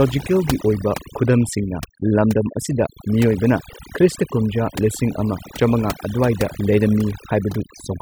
ꯑꯥꯔꯀꯤꯑꯣꯂꯣꯖꯤꯀꯦꯜꯒꯤ ꯑꯣꯏꯕ ꯈꯨꯗꯝꯁꯤꯡꯅ ꯂꯝꯗꯝ ꯑꯁꯤꯗ ꯃꯤꯑꯣꯏꯕꯅ ꯈ꯭ꯔꯤꯁꯇ ꯀꯨꯝꯖꯥ ꯂꯤꯁꯤꯡ ꯑꯃ ꯆꯝꯉꯥ ꯑꯗꯨꯋꯥꯏꯗ ꯂꯩꯔꯝꯃꯤ ꯍꯥꯏꯕꯗꯨ